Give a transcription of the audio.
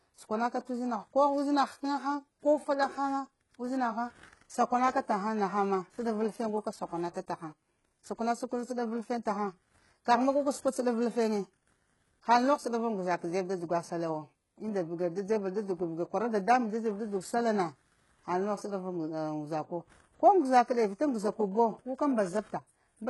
sukanaka anga uzinaha koh uzinaha ghakan hang koh uffada hang uzinaha sakun aka taha nahang ma shaddava alfin g guka sakunata tahang kaha ma guka suka ta shaddava alfenge hal nuhowo shaddaca nguzak jebb da jug a sallahwo enɗa fugu kura dadanmba n jeɓɓe da jug sallah na hall nohowo sahddava nguzakuwo koh nguzakaɗe vita nguzukubuwo guka mbazata